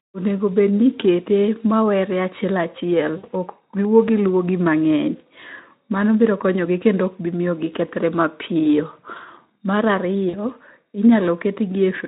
onegobedni ikete mawere achiel achiel ok lwogilwogi mang'eny, mano biro konyogi kendo okbimiyo gikethre mapiyo. Mar ariyo inyalo ketgi e